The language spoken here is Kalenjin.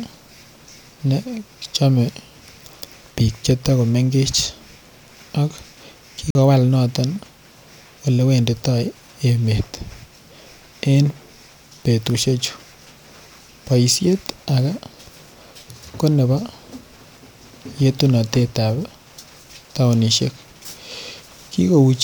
kochome bik Che to komengech ak ki kowal noton Ole wenditoi emet en betusiechu boisiet age ko nebo yetu atebtab taonisiek ki kouchi